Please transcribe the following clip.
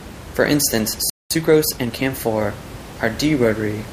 For instance, sucrose and camphor are d-rotary